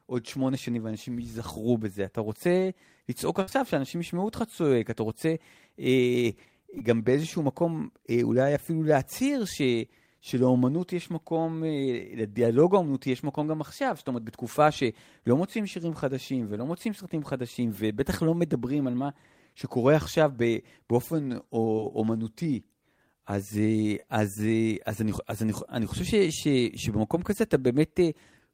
עוד שמונה שנים ואנשים ייזכרו בזה. אתה רוצה לצעוק עכשיו שאנשים ישמעו אותך צועק, אתה רוצה אה, גם באיזשהו מקום אה, אולי אפילו להצהיר ש... שלאומנות יש מקום, אה, לדיאלוג האומנותי יש מקום גם עכשיו. זאת אומרת, בתקופה שלא מוצאים שירים חדשים ולא מוצאים סרטים חדשים, ובטח לא מדברים על מה שקורה עכשיו באופן אומנותי. אז, אה, אז, אה, אז, אני, אז אני, אני חושב ש, ש, שבמקום כזה אתה באמת אה,